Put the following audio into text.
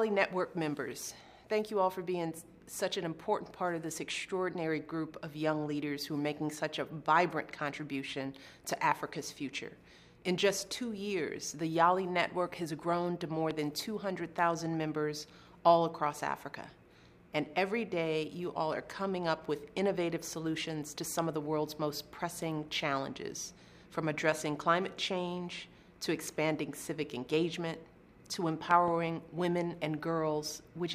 Network members. Thank you all for being such an important part of this extraordinary group of young leaders who are making such a vibrant contribution to Africa's future. In just two years, the Yali Network has grown to more than 200,000 members all across Africa. And every day, you all are coming up with innovative solutions to some of the world's most pressing challenges, from addressing climate change to expanding civic engagement to empowering women and girls, which